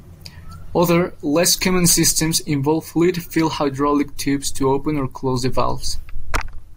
Other, less-common systems involve fluid-filled hydraulic tubes to open or close the valves.